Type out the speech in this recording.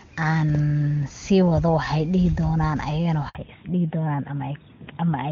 an si waado waxay dhihi doonaan ayagana waxay is dhihi doonaan ama ay